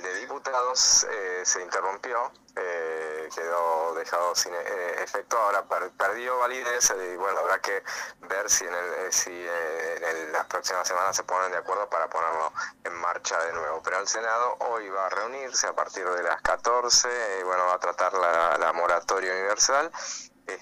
de diputados eh, se interrumpió. Eh, quedó dejado sin eh, efecto, ahora perdió validez eh, y bueno, habrá que ver si en, el, eh, si en las próximas semanas se ponen de acuerdo para ponerlo en marcha de nuevo. Pero el Senado hoy va a reunirse a partir de las 14, bueno, va a tratar la, moratoria universal